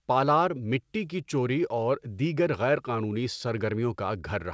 پالار مٹی کی چوری اور دیگر غیر قانونی سرگرمیوں کا گھر